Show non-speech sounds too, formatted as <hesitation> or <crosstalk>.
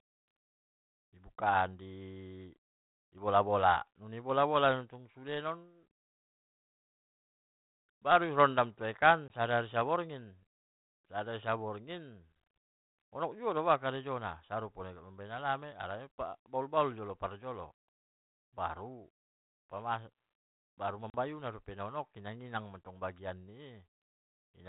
di bukaan di <hesitation> bola-bola, dung di bol-bola tong sude baru di rondam tu aek an sadari saborngin, sadari saborngin honok juo do ba karejo na sarupo dohot alame, alame bahul-bahul jolo di baen, baru mambayuna dope honok, inang-inang mantong again ni i,